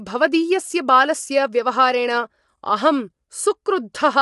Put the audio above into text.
भवदीयस्य बालस्य व्यवहारेण अहं सुक्रुद्धः